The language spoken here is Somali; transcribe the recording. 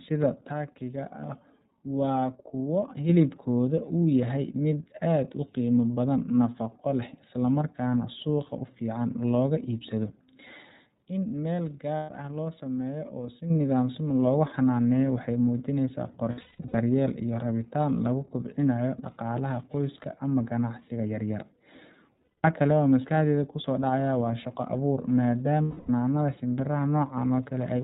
sidha turkyga wa kuwa hilibkodha oo yahay miit aad u qima badan nafaqo leeh, isla markana suqa si fcn loga ibsadho. In meel gaar eeh lo samayo ooo sii nidhamsan loo ga xananayo. Mxeey mujinaysaa qorsho daryeel iyo rabitaan lugu kobcinayo daqalaha qoos ka ama ganacsiga yar yaar. kale maskaxdheydha ku so dacayo wa shaqo abuur, madaama xananaha shimaraha noocaan oo kale aay